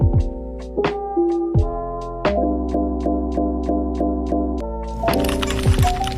make